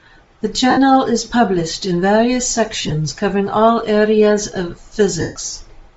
The journal is published in various sections, covering all areas of physics.